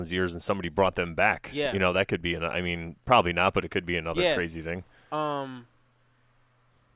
of years and somebody brought them back. Yeah, you know that could be an. I mean, probably not, but it could be another yeah. crazy thing. Um.